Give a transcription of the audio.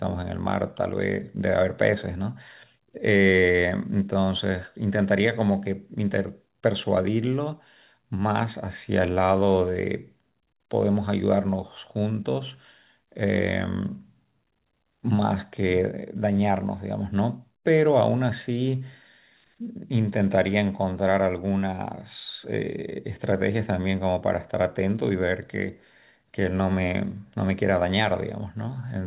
estamos en el mar, tal vez debe haber peces, ¿no? Eh, entonces, intentaría como que inter- persuadirlo más hacia el lado de podemos ayudarnos juntos, eh, más que dañarnos, digamos, ¿no? Pero aún así intentaría encontrar algunas eh, estrategias también como para estar atento y ver que, que él no me, no me quiera dañar, digamos, ¿no?